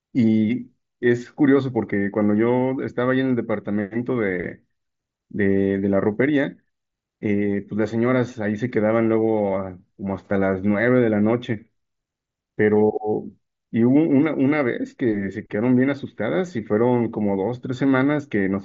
y es curioso porque cuando yo estaba ahí en el departamento de, de, de la ropería, eh, pues las señoras ahí se quedaban luego a- como hasta las nueve de la noche pero, y hubo una, una vez que se quedaron bien asustadas y fueron como dos, tres semanas que nos